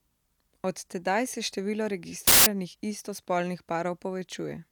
Od tedaj se število registriranih istospolnih parov povečuje.